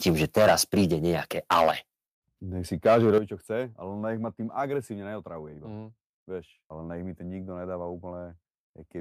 že teraz príde nejaké ale. Nech si každý robí, čo chce, ale nech ma tým agresívne neotravuje iba. Mm. Vieš, ale nech mi to nikto nedáva úplne,